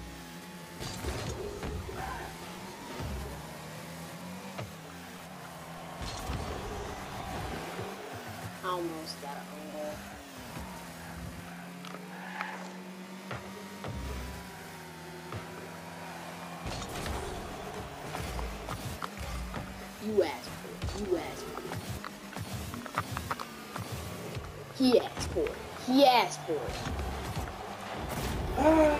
almost got a angle. You asked for it. You asked for it. He asked for it. He asked for it.